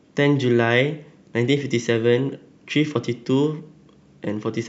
ten July nineteen fifty seven three forty two and forty